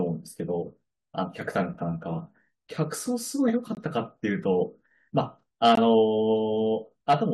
思うんですけど、あの、客単価なんかは。客層すごい良かったかっていうと、まあ、あのーあ、でも